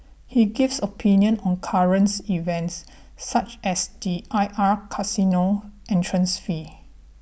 he gives opinions on currents events such as the I R casino entrance fee